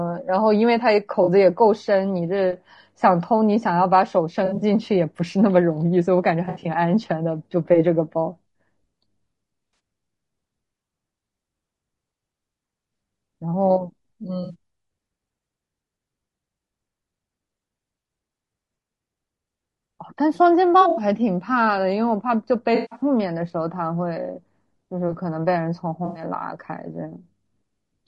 扔，然后因为它也口子也够深，你这想偷你想要把手伸进去也不是那么容易，所以我感觉还挺安全的，就背这个包。然后，嗯。哦，但双肩包我还挺怕的，因为我怕就背在后面的时候，它会就是可能被人从后拉开，这样